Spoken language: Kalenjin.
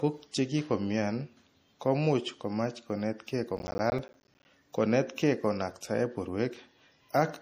che kikomny'an ko much komach konetke ko ng'alal, konetke konaktae borwek, ak